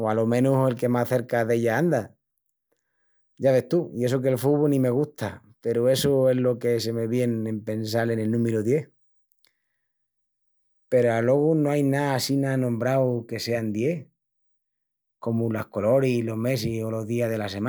o, alo menus, el que más cerca d'ella anda. Ya ves tú, i essu que'l fubu ni me gusta peru essu es lo que se me vien en pensal en el númiru dies. Peru alogu no ai ná assina anombrau que sean dies, comu las coloris, los mesis o los días dela